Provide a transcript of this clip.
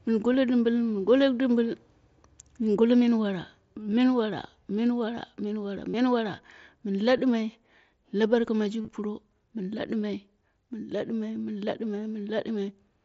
mɨn golo dɨmbɨl, mɨn golo ɗɨmbɨl, mɨn golo menwara menwara, menwara, menwara, menwara, mɨn ladɨmai. La barka mɨ ji puro mɨn laɗɨmai, mɨn laɗɨmai, mɨn laɗɨmai mɨn laɗɨmai,